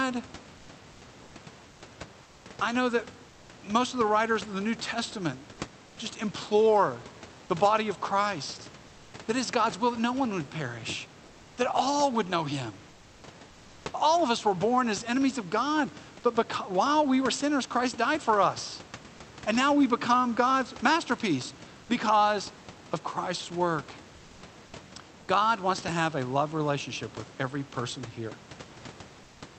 I know that most of the writers of the New Testament just implore the body of Christ that it is God's will that no one would perish, that all would know Him. All of us were born as enemies of God, but while we were sinners, Christ died for us. And now we become God's masterpiece because of Christ's work. God wants to have a love relationship with every person here.